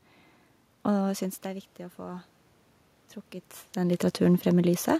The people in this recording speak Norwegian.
Og da hva jeg syns det er viktig å få trukket den litteraturen frem i lyset.